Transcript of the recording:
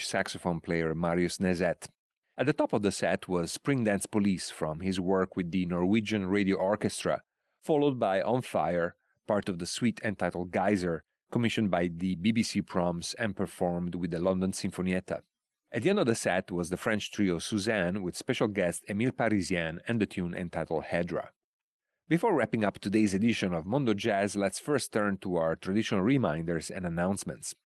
saxophone player Marius Neset. At the top of the set was Spring Dance Police from his work with the Norwegian Radio Orchestra, followed by On Fire, part of the suite entitled Geyser, commissioned by the BBC Proms and performed with the London Sinfonietta. At the end of the set was the French trio Suzanne with special guest Emile Parisien and the tune entitled Hedra. Before wrapping up today's edition of Mondo Jazz, let's first turn to our traditional reminders and announcements.